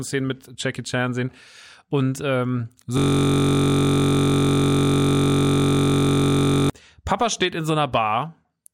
mit Jackie Chan sehen. Und ähm, so Papa steht in so einer Bar,